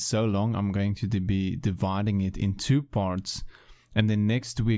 so long, I'm going to be dividing it in two parts. And then next week,